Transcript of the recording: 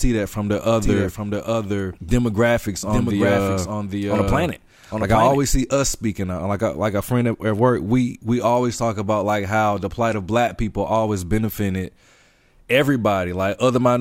see that from the other demographics on the uh, on the planet. Like I always see us speaking out. Like a, like a friend at work, we we always talk about like how the plight of black people always benefited everybody, like other